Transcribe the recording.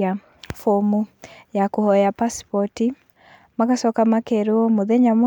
bomu ya kũhoya pasipoti , magacoka makerwo mũthenya